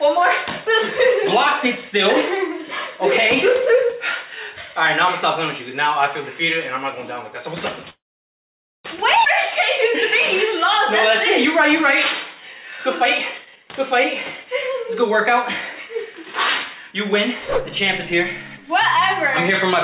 One more. Blocked it still. Okay. All right, now I'm gonna stop playing with you because now I feel defeated and I'm not going down like that. So what's up? Wait, why were you me? You lost. No, that's, it. it. You're right. You're right. Good fight. Good fight. It's a good workout. You win. The champ is here. Whatever. I'm here for my